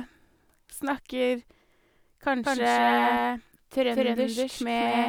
snakker kanskje trøndersk med